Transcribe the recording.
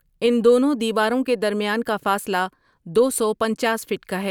ان دونوں دیواروں کے درمیان کا فاصلہ دو سو پنچاس فٹ کا ہے